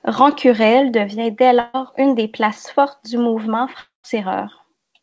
Rencurel devient dès lors une des places fortes du mouvement Franc-Tireurs.